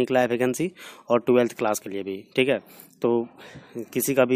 निकला है वैकेंसी और ट्वेल्थ क्लास के लिए भी ठीक है तो किसी का